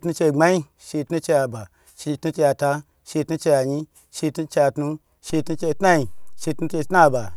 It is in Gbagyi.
chegbmayi, shitun chei aba, shitu cheta shitu che yin shitu che tnayi shitunm chei tnaba,